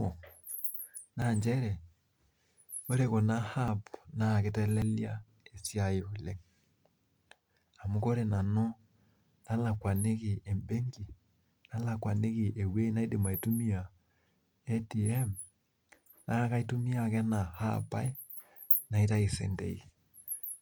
naa nchere ore Kuna aps naa kitelelek esiai oleng amu ore nanu alkwaniki embenki nalkwaniki eweji naidim aitumia ATM naa kaitumiya ake ena ap ai naitayu sentei